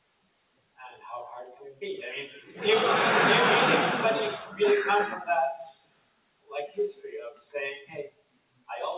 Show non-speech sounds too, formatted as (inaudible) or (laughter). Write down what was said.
And how hard can it be? I mean, (laughs) you, you really, but you really come from that just like history of saying, hey, I